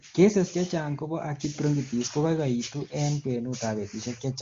cases chechang chebo acute bronchitis kokoikoitu en kwenut ab betusiek chechang